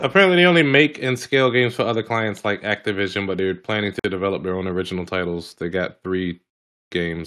apparently they only make and scale games for other clients like Activision, but they're planning to develop their own original titles. They got three games